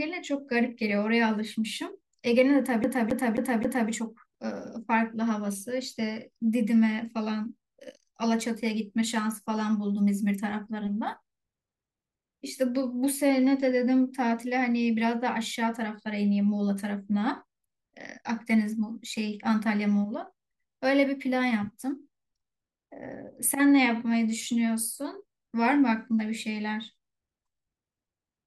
gelince çok garip geliyor. Oraya alışmışım. Ege'nin de tabii çok e, farklı havası. İşte Didim'e falan Alaçatı'ya gitme şansı falan buldum İzmir taraflarında. İşte bu, bu sene de dedim tatile hani biraz da aşağı taraflara ineyim Muğla tarafına. Ee, Akdeniz, Mu- şey Antalya, Muğla. Öyle bir plan yaptım. Ee, sen ne yapmayı düşünüyorsun? Var mı aklında bir şeyler?